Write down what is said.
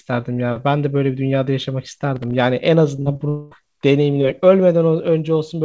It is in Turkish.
isterdim ya. Ben de böyle bir dünyada yaşamak isterdim. Yani en azından bunu deneyimlemek. Ölmeden o- önce olsun